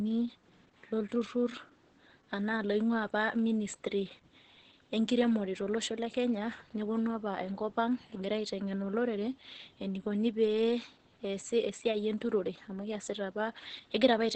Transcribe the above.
lolturrur anaa laing'uaa apa ministry enkiremore tolosho le Kenya nepuonu apa enkopang' egira aiteng'en olorere eneikuni pee easi esiai enturore amu keasita apa, egira apa